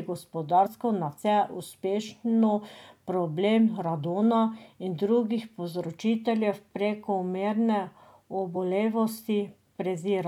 gospodarsko nadvse uspešno, problem radona in drugih povzročiteljev prekomerne obolevnosti prezirajo.